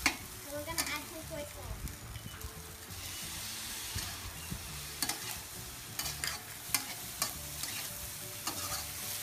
So we're gonna add some soy sauce.